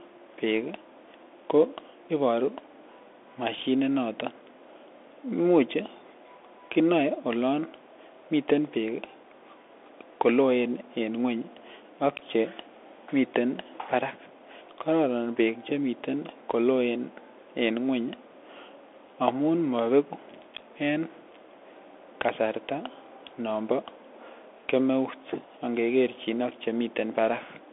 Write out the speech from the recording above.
bek ko Iboru mashinit noton kinoe oloon miten koloen en ngwony ak chemiten barak karoron bek Che miten koloen en ngwony amun en kasarta non bo kemeut angekerchin ak chemiten barak